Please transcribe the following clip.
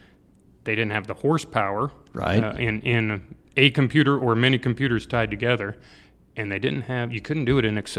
they didn't have the horsepower right. Uh, in in a computer or many computers tied together, and they didn't have you couldn't do it in